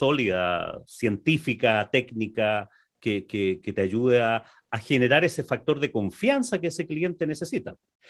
sólida, científica, técnica, que, te ayude a, generar ese factor de confianza que ese cliente necesita.